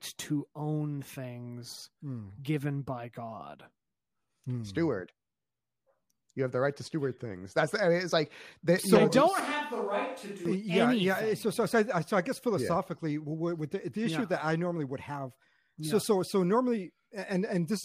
to own things mm. given by God. Mm. Steward. You have the right to steward things. That's I mean, it's like they, so. You know, don't have the right to do yeah, anything. Yeah, So, so, so, I, so I guess philosophically, yeah. with the, the issue yeah. that I normally would have, yeah. so, so, so normally, and and this